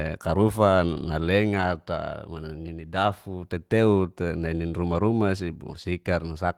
karufa nalenga ata nini dafu teteu te nai nini ruma rumasi boh sikar'a nasaka